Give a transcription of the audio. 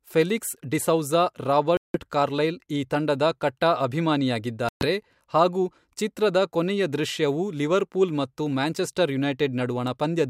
Felix D'Souza Robert Carlyle ಈ ತಂಡದ ಕಟ್ಟಾ ಅಭಿಮಾನಿಯಾಗಿದ್ದಾರೆ ಹಾಗೂ ಚಿತ್ರದ ಕೊನೆಯ ದೃಶ್ಯವು ಲಿವರ್ ಪೂಲ್ ಮತ್ತು ಮ್ಯಾಂಚೆಸ್ಟರ್ ಯುನೈಟೆಡ್ ನಡುವಣ ಪಂದ್ಯದಲ್ಲಿ